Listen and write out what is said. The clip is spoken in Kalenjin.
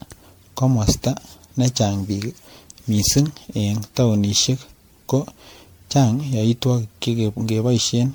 komosta nechang' bik mising ko en taonisiek ko chang yaitwogik ngeboisien